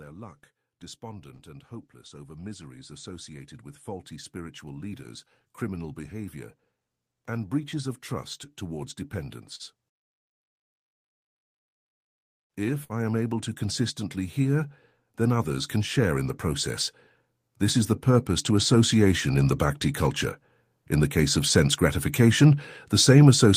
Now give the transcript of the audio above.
their luck, despondent and hopeless over miseries associated with faulty spiritual leaders, criminal behavior, and breaches of trust towards dependence. If I am able to consistently hear, then others can share in the process. This is the purpose to association in the Bhakti culture. In the case of sense gratification, the same